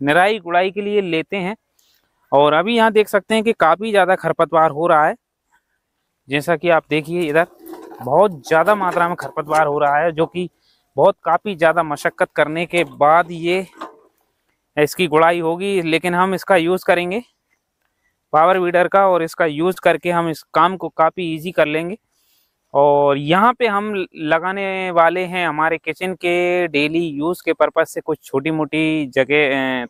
निराई गुड़ाई के लिए लेते हैं और अभी यहाँ देख सकते हैं कि काफ़ी ज़्यादा खरपतवार हो रहा है जैसा कि आप देखिए इधर बहुत ज़्यादा मात्रा में खरपतवार हो रहा है जो कि बहुत काफ़ी ज़्यादा मशक्क़त करने के बाद ये इसकी गुड़ाई होगी लेकिन हम इसका यूज़ करेंगे पावर वीडर का और इसका यूज़ करके हम इस काम को काफ़ी ईजी कर लेंगे और यहाँ पे हम लगाने वाले हैं हमारे किचन के डेली यूज़ के पर्पज़ से कुछ छोटी मोटी जगह